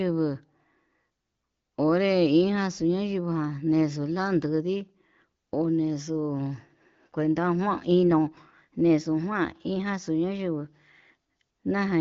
ñayenguu onré ianxu ñayungu ján nexuu landudi onexu kuenta nan tino'o, nexo nguan injaxu nayunguo